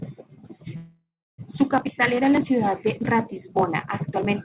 Su capital era la ciudad de Ratisbona, actualmente